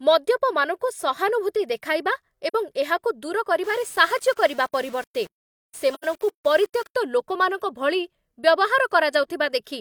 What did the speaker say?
ମଦ୍ୟପମାନଙ୍କୁ ସହାନୁଭୂତି ଦେଖାଇବା ଏବଂ ଏହାକୁ ଦୂର କରିବାରେ ସାହାଯ୍ୟ କରିବା ପରିବର୍ତ୍ତେ, ସେମାନଙ୍କୁ ପରିତ୍ୟକ୍ତ ଲୋକମାନଙ୍କ ଭଳି ବ୍ୟବହାର କରାଯାଉଥିବା ଦେଖି